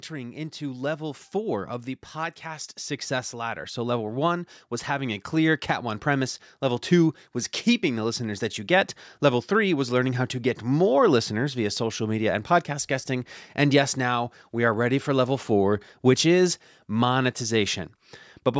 entering into level four of the podcast success ladder. So, level one was having a clear Cat 1 premise. Level two was keeping the listeners that you get. Level three was learning how to get more listeners via social media and podcast guesting. And yes, now we are ready for level four, which is monetization. But